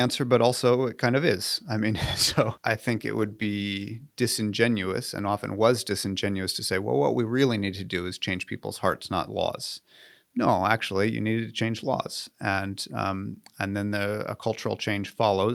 answer, but also it kind of is. I mean, so I think it would be disingenuous and often was disingenuous to say, well, what we really need to do is change people's hearts, not laws. No, actually, you needed to change laws, and um, and then the, a cultural change follows